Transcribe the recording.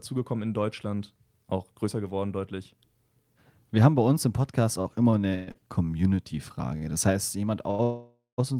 dazugekommen in Deutschland auch größer geworden deutlich. Wir haben bei uns im Podcast auch immer eine Community-Frage. Das heißt, jemand aus